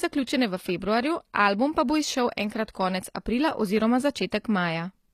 zaključene v februarju, album pa bo izšel enkrat konec aprila oziroma začetek maja.